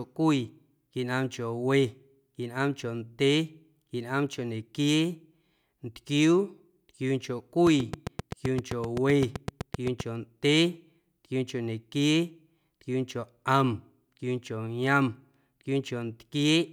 cwii, nquinꞌoomncho we, nquinꞌoomncho ndyee, nquinꞌoomncho ñequiee, ntquiuu, ntquiuuncho cwii, ntquiuuncho we, ntquiuuncho ndyee, ntquiuuncho ñequiee, ntquiuuncho ꞌom, ntquiuuncho yom, ntquiuuncho ntquieeꞌ,